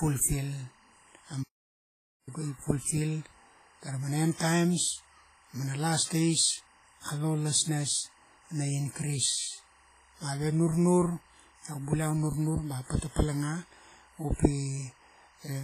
fulfill, a go i fullfil ta ra mana end times mana last days, a lawlessness na increase. Ave nunur, iau bula iau nunur ba pata palanga u pi